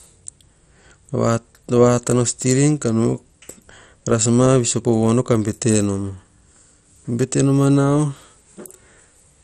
vata na o strin ka ras ma viso povono ka bete noma bete nomma